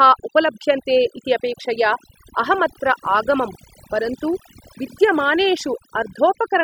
उपलभ्यन्ते इति अपेक्षया अहम् अत्र आगमम्, परन्तु विद्यमानेषु अर्धोपकरणं